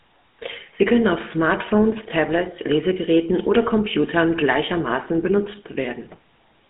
Sie können auf Smartphones, Tablets, Lesegeräten oder Computern gleichermaßen benutzt werden.